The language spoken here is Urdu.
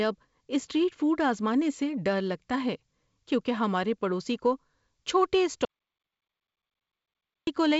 اب اسٹریٹ فوڈ آزمانے سے ڈر لگتا ہے کیونکہ ہمارے پڑوسی کو چھوٹے اسٹالوں ایکولی